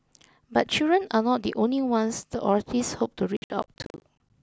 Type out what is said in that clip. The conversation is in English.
but children are not the only ones the authorities hope to reach out to